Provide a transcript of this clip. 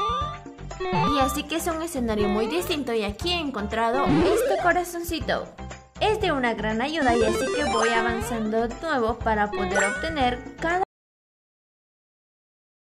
Y así que es un escenario muy distinto y aquí he encontrado este corazoncito. Es de una gran ayuda y así que voy avanzando de nuevo para poder obtener cada